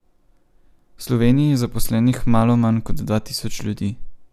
V Sloveniji je zaposlenih malo manj kot dva tisoč ljudi.